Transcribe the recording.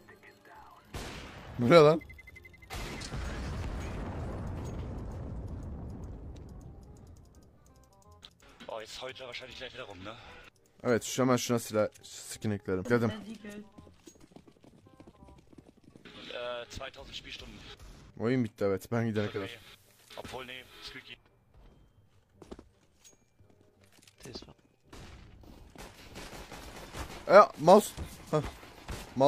Bu ne lan? Oh, jetzt heult er wahrscheinlich gleich wieder rum, ne? Evet, şu hemen şuna silah skin eklerim. Dedim. 2000 Spielstunden. Oyun bitti evet ben gidene okay. kadar. Obwohl ne, Squeaky. Das war. mouse. Heh.